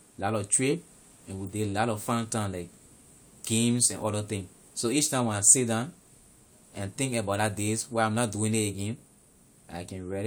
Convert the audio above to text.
lot of trip and we did lot of fine time like games and other thing so each time when I sit down and think about that days while I'm not doing it again I can really